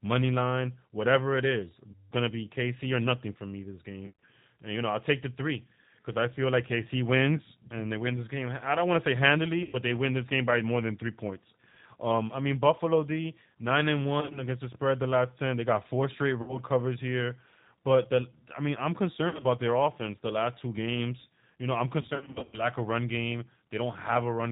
money line, whatever it is, but gonna be KC or nothing for me this game, and you know I'll take the three because I feel like KC wins and they win this game. I don't want to say handily, but they win this game by more than three points. Um, I mean Buffalo D nine and one against the spread the last ten. They got four straight road covers here. But the I mean, I'm concerned about their offense the last two games. You know, I'm concerned about their lack of run game. They don't have a run